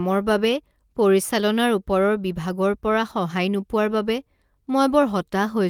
কামৰ বাবে পৰিচালনাৰ ওপৰৰ বিভাগৰ পৰা সহায় নোপোৱাৰ বাবে মই বৰ হতাশ